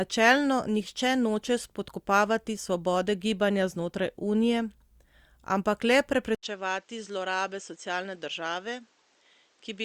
Načelno nihče noče spodkopavati svobode gibanja znotraj Unije, ampak le preprečevati zlorabe socialne države, ki bi